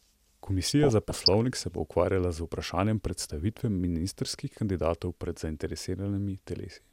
Komisija za poslovnik se bo ukvarjala z vprašanjem predstavitve ministrskih kandidatov pred zainteresiranimi telesi.